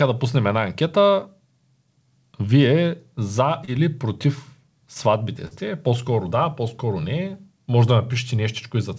да пуснем една анкета. Вие за или против сватбите сте? По-скоро да, по-скоро не. Може да напишете нещичко и за